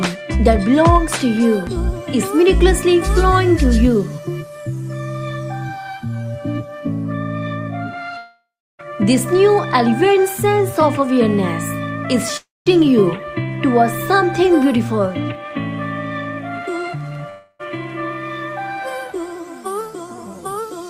that belongs to you is miraculously flowing to you. This new elevated sense of awareness is shifting you towards something beautiful.